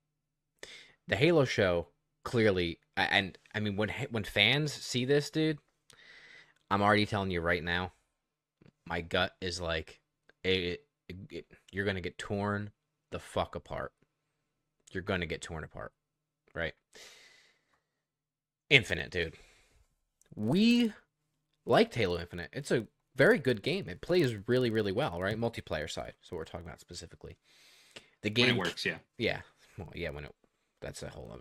The Halo show clearly, and I mean, when when fans see this, dude, I'm already telling you right now, my gut is like, it, it, it, you're gonna get torn the fuck apart. You're gonna get torn apart, right? Infinite, dude. We liked Halo Infinite. It's a very good game. It plays really, really well, right? Multiplayer side. So we're talking about specifically. The game works, yeah. Yeah. Well, yeah, when it that's a whole other